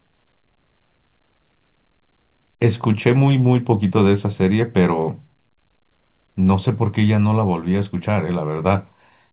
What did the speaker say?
Escuché muy, muy poquito de esa serie, pero no sé por qué ya no la volví a escuchar, ¿eh? La verdad.